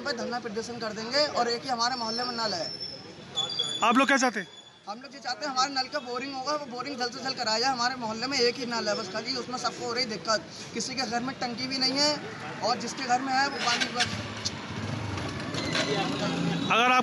पर धरना प्रदर्शन कर देंगे और एक ही हमारे मोहल्ले में नल है आप लोग क्या चाहते हैं हम लोग ये चाहते हैं हमारे नल का बोरिंग होगा वो बोरिंग जल्द से जल्द कराया जाए हमारे मोहल्ले में एक ही नल है बस खाली उसमें सबको हो रही दिक्कत किसी के घर में टंकी भी नहीं है और जिसके घर में है वो पानी बस अगर आपकी